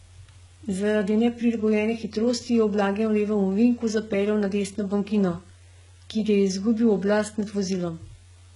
Zaradi neprilagojene hitrosti je v blagem levem ovinku zapeljal na desno bankino, kjer je izgubil oblast nad vozilom.